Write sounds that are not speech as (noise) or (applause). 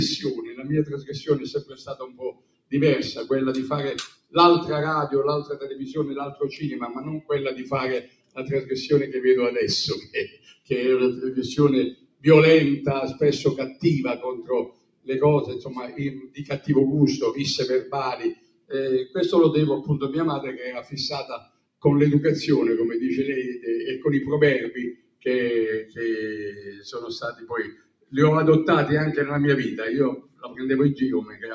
trasgressione, la mia trasgressione è sempre stata un po' diversa, quella di fare l'altra radio, l'altra televisione, l'altro cinema, ma non quella di fare la trasgressione che vedo adesso, (laughs) che, che è una trasgressione violenta, spesso cattiva contro le cose insomma, in, di cattivo gusto, visse verbali. Eh, questo lo devo appunto a mia madre che era fissata con l'educazione, come dice lei, de, i proverbi che, che sono stati poi li ho adottati anche nella mia vita, io la prendevo in giro, ma in